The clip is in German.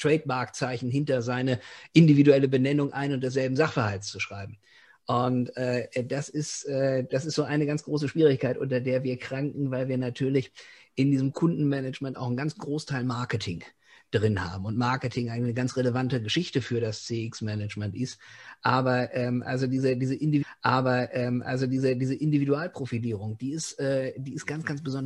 Trademark-Zeichen hinter seine individuelle Benennung ein und derselben Sachverhalts zu schreiben. Und äh, das, ist, äh, das ist so eine ganz große Schwierigkeit, unter der wir kranken, weil wir natürlich in diesem Kundenmanagement auch einen ganz Großteil Marketing äh, drin haben und Marketing eine ganz relevante Geschichte für das CX-Management ist. Aber ähm, also diese, diese Individualprofilierung, die ist, äh, die ist ganz, ganz besonders